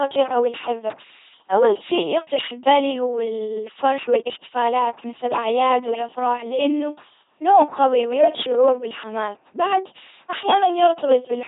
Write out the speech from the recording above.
بالخطر، أو الحذر أول شيء يخطر في بالي هو الفرح ،والإحتفالات مثل الأعياد والأفراح لإنه لون قوي ويعد شعور بالحماس بعد، أحيانا يرتبط